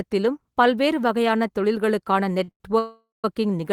நகரத்திலும் பல்வேறு வகையான தொழில்களுக்கான நெட்வொர்க்கிங்